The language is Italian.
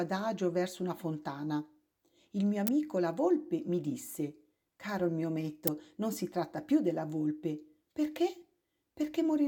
adagio verso una fontana. Il mio amico la volpe mi disse: Caro il mio ometto, non si tratta più della volpe. Perché? Perché moriremo